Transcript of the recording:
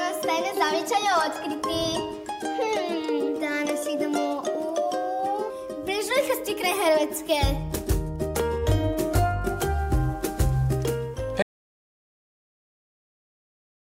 danas tajne zavičaje otkriti. Hmm, danas idemo u... Brežuljkasti kraj Hrvatske.